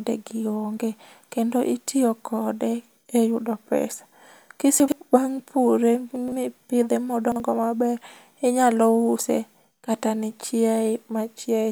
alodegi onge kendo itiyo kode e yudo pesa. Bang' pure mipidhe modongo maber, inyalo use kata ne chiaye ma chiaye